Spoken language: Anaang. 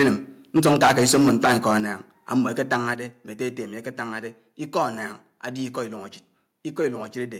mfíném ñsùk ñkákàísó mmò ñtàñ íkó ánáán ámmó ékétáná dé. mmé éttété ámì éké tàñà de. Íkó ánáán ádé íkó ítùñ ásid. íkó itùñ ájid ádé.